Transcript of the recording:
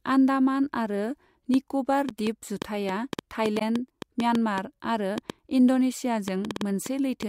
आन्डामान आरो निक'बार दीप जुथाइया थाईलेन्ड, म्यान्मार आरो इन्ड'नेशियाजों मोनसे लैथोनि